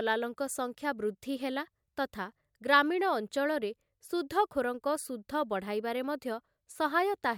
ଜମିଦଲାଲଙ୍କ ସଂଖ୍ୟା ବୃଦ୍ଧି ହେଲା ତଥା ଗ୍ରାମୀଣ ଅଞ୍ଚଳରେ ସୁଧଖୋରଙ୍କ ସୁଧ ବଢ଼ାଇବାରେ ମଧ୍ୟ ସହାୟତା